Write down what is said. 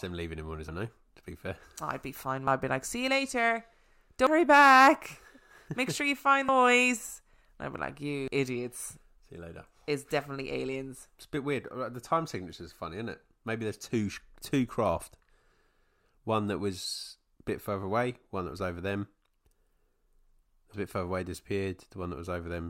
them leaving him on his own, though, to be fair. I'd be fine I'd be like, see you later. Don't hurry back. Make sure you find noise. And I'd be like, you idiots. See you later. It's definitely aliens. It's a bit weird. Uh, the time signature is funny, isn't it? Maybe there's two two craft. One that was a bit further away, one that was over them. The a bit further away disappeared. The one that was over them